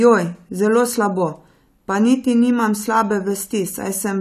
Joj, zelo slabo, pa niti nimam slabe vesti, saj sem